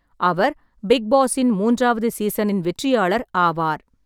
அவர் big பாஸின் மூன்றாவது சீசனின் வெற்றியாளர் ஆவார்.